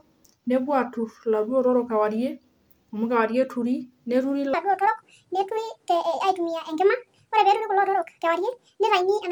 nepuo atur eladuo otorok kewarie neturi aitumia Enkima ore pee eturi kulo otorok kewarie nitayuni